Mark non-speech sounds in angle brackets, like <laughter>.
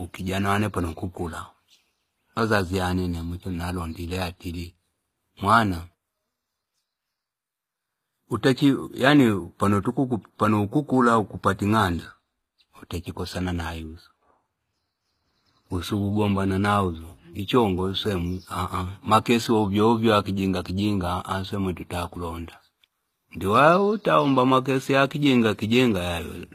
ukijana wane pano nkukula azazi yane nemwi china nakondile yatile mwana yani pano ukukula pano au ukupata ing'anda utachikosana na yuzo kusi kugombana na yuzo ichongo swemwi, <hesitation> makesi ovyooovyo ayakijinga kijinga, <hesitation> swemu tutakuonda nali waya utaomba makesi akijinga swemwi tutakulonda ndi waya utaomba makesi akijinga